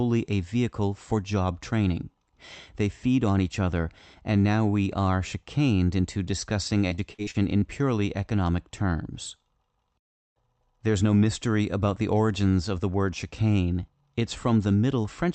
solely a vehicle for job training. They feed on each other, and now we are chicaned into discussing education in purely economic terms. There's no mystery about the origins of the word chicane. It's from the Middle French